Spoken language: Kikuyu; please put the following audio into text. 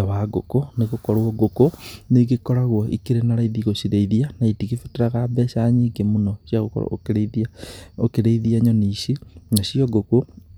wa ngũkũ, nĩ gũkorwo ngũkũ, nĩ igĩkoragwo irĩ na raithi gũcirĩithia, na itigĩbataraga mbeca nyingĩ mũno, cia gũkorwo ũgĩkĩrĩithia nyoni ici, nacio ngũkũ,